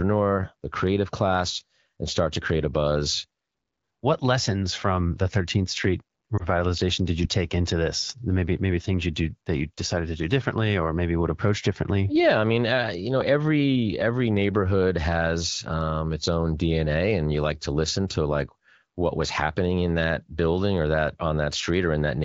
entrepreneur, the creative class, and start to create a buzz. What lessons from the 13th Street revitalization did you take into this? Maybe maybe things you do that you decided to do differently, or maybe would approach differently. Yeah, I mean, uh, you know, every every neighborhood has um, its own DNA, and you like to listen to like what was happening in that building or that on that street or in that